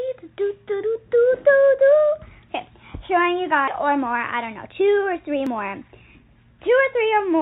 do, do, do, do, do, do, okay, showing you guys or more, I don't know, two or three more two or three or